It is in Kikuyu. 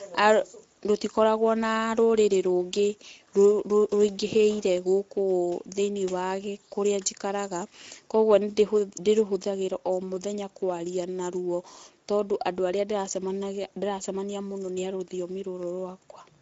rũtikoragwo na rũrĩrĩ rũngĩ rũingĩhĩire gũkũ ũ thĩiniĩ wa kũria njikaraga kogwo ndirũhũthagĩra o mũthenya kwaria na ruo tondũ arĩa ndĩracemania mũno nĩ a rũthiomi rũrũ rwakwa.